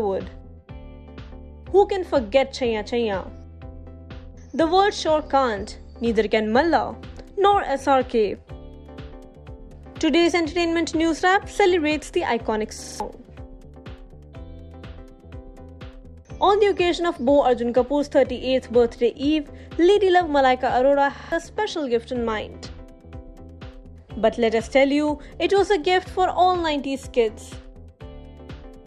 Bollywood? Who can forget Chhaiya Chhaiya? The world sure can't, neither can Malla, nor SRK. Today's entertainment news wrap celebrates the iconic song. On the occasion of Bo Arjun Kapoor's 38th birthday eve, Lady Love Malaika Arora had a special gift in mind. But let us tell you, it was a gift for all 90s kids.